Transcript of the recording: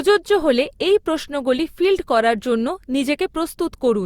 প্রযোজ্য হলে এই প্রশ্নগুলি ফিল্ড করার জন্য নিজেকে প্রস্তুত করুন।